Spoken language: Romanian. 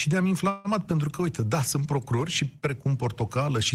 ne-am inflamat pentru că, uite, da, sunt procurori și precum Portocală și